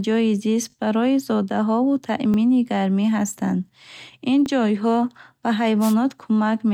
ҷои зист барои зодаҳову таъмини гармӣ ҳастанд. Ин ҷойҳо ба ҳайвонот кӯмак